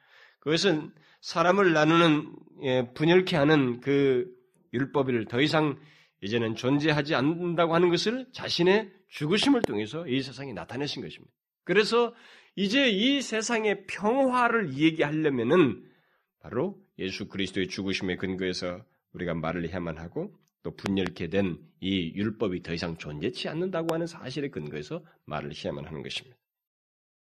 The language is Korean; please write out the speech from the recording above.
그것은 사람을 나누는 예, 분열케 하는 그 율법을 더 이상 이제는 존재하지 않는다고 하는 것을 자신의 죽으심을 통해서 이 세상에 나타내신 것입니다. 그래서 이제 이 세상의 평화를 얘기하려면은 바로 예수 그리스도의 죽으심에 근거해서 우리가 말을 해야만 하고 또 분열케 된 이 율법이 더 이상 존재치 않는다고 하는 사실에 근거해서 말을 해야만 하는 것입니다.